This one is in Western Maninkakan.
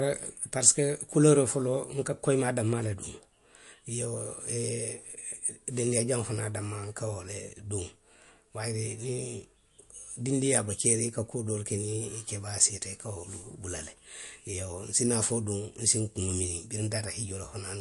parisko, kulooroo foloo nka koyimaa danmaa le duŋ. iyoo, dondika jaŋo fanaŋ danmaa nka wo le fanaŋ duŋ. Bayiri niŋ dindinyaa be keeriŋ i ka kuo doolu ke niŋ i keebaayaata siita i ka wolu bula le. Iyoo nsi naa fo duŋ nsi nkuŋo miniŋ biriŋ ntaata hijjoo la fanaŋ